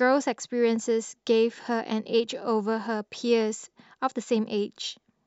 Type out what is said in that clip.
girl's experiences gave her an edge over her peers of the same age